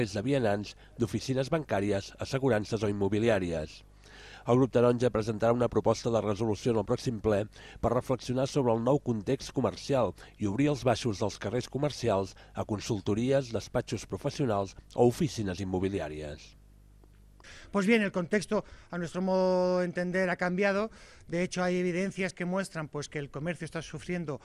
carrers de vianants d'oficines bancàries, assegurances o immobiliàries. El grup taronja presentarà una proposta de resolució en el pròxim ple per reflexionar sobre el nou context comercial i obrir els baixos dels carrers comercials a consultories, despatxos professionals o oficines immobiliàries. Pues bien, el contexto, a nuestro modo de entender, ha cambiado. De hecho, hay evidencias que muestran pues, que el comercio está sufriendo